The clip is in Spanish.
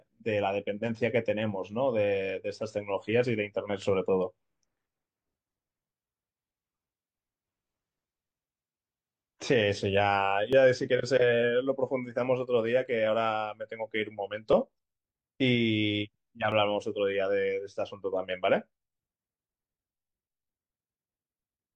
de la dependencia que tenemos, ¿no? De, de estas tecnologías y de Internet sobre todo. Sí, sí, ya, ya si quieres eh, lo profundizamos otro día, que ahora me tengo que ir un momento y, y hablamos otro día de de este asunto también, ¿vale?